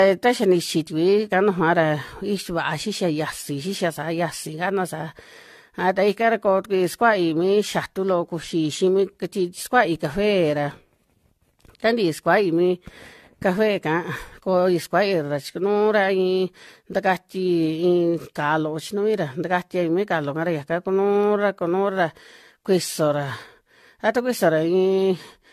ta xa ni ichi sti kui ka nujara is xa va'a xi xia yasi xi xia saa yasi kana saa. A ta ika ra ko tuku i skua'i mi xa tú lo kuxi xi mi kst skua'i café ra, ta nti skua'i mi café ka koi skua'i ra chi ka nu ra ii nta ka stii i ka lo'o chi nui ra nta ka stia mi ka lo'o ka ra ya ka ku nuu ra ku nuu ra ra kuiso ra, a tu kuiso ra ii